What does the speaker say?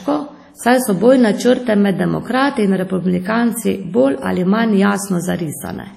saj so bojne črte med demokrati in republikanci bolj ali manj jasno zarisane.